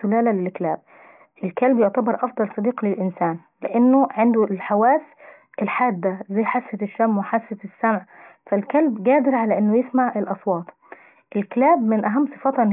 سلالة للكلاب. فالكلب افضل صديق للإنسان لانه عنده الحواس الحادة زي حاسة السمع وحاسة الشم. فالكلب قادر على انه يسمع الأصوات، ومن اهم صفاتها ان